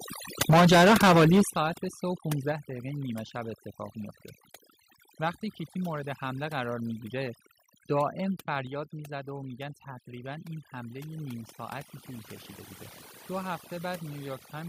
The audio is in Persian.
ماجرا حوالی ساعت 3 و 15 دقیقه نیمه شب اتفاق میافته. وقتی کیتی مورد حمله قرار میگیره، دائم فریاد میزده و میگن تقریبا این حمله یه نیم ساعتی طول کشیده بوده. دو هفته بعد نیویورک تایمز